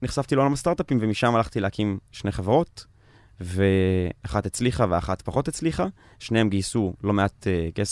נחשפתי לעולם הסטארט-אפים, ומשם הלכתי להקים שני חברות. ואחת הצליחה ואחת פחות הצליחה, שניהם גייסו לא מעט uh, כסף